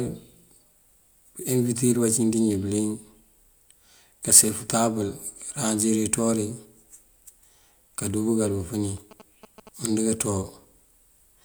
pëwitir bancínţ njí bëliyëng. Kasëf untabël karaŋëzir inţúuwari kandúu bëkël bumpëni und keenţúuwar.